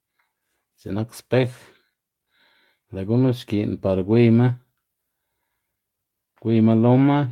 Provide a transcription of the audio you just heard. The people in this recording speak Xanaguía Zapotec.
X̱i'k nak spej, lë' gunu xki'n par gwiyma, gwiyma loma